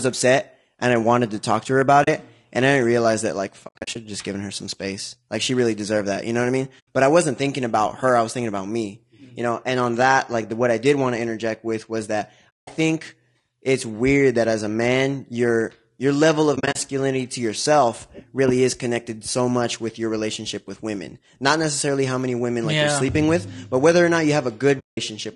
upset and I wanted to talk to her about it. And I didn't realize that, like, fuck, I should have just given her some space. Like, she really deserved that. You know what I mean? But I wasn't thinking about her. I was thinking about me, you know? And on that, like, the, what I did want to interject with was that think it's weird that as a man, you're your level of masculinity to yourself really is connected so much with your relationship with women. Not necessarily how many women like yeah. you're sleeping with, but whether or not you have a good relationship